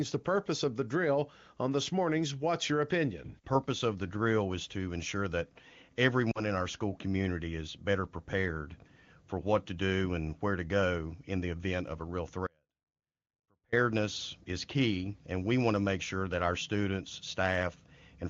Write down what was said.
the purpose of the drill on this morning's What's Your Opinion? Purpose of the drill is to ensure that everyone in our school community is better prepared for what to do and where to go in the event of a real threat preparedness is key, and we want to make sure that our students, staff, and